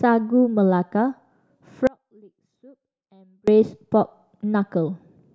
Sagu Melaka Frog braise pork knuckle